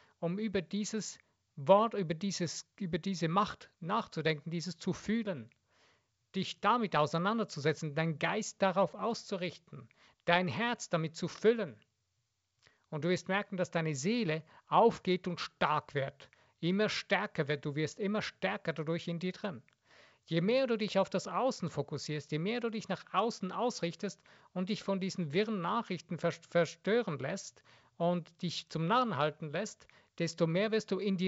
um über dieses Wort, über, dieses, über diese Macht nachzudenken, dieses zu fühlen dich damit auseinanderzusetzen, deinen Geist darauf auszurichten, dein Herz damit zu füllen. Und du wirst merken, dass deine Seele aufgeht und stark wird, immer stärker wird, du wirst immer stärker dadurch in dir drin. Je mehr du dich auf das Außen fokussierst, je mehr du dich nach außen ausrichtest und dich von diesen wirren Nachrichten verstören lässt und dich zum Narren halten lässt, desto mehr wirst du in dir